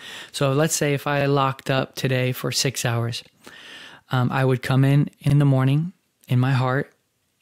So let's say if I locked up today for six hours, um, I would come in in the morning in my heart.